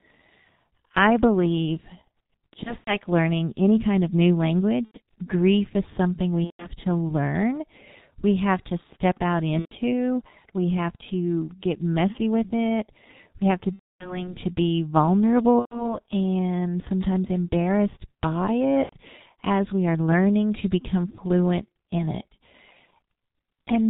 I believe, just like learning any kind of new language, grief is something we have to learn we have to step out into, we have to get messy with it. We have to to be vulnerable and sometimes embarrassed by it as we are learning to become fluent in it. And